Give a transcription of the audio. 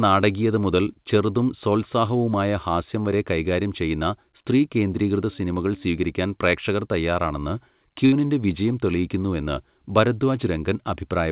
നാടകീയത മുതൽ ചെറുതും സോത്സാഹവുമായ ഹാസ്യം വരെ കൈകാര്യം ചെയ്യുന്ന സ്ത്രീകേന്ദ്രീകൃതസിനിമകൾ സ്വീകരിക്കാൻ പ്രേക്ഷകർ തയ്യാറാണെന്ന് ക്വീനിൻ്റെ വിജയം തെളിയിക്കുന്നു എന്ന് ഭരദ്വാജ് രംഗൻ അഭിപ്രായപ്പെട്ടു.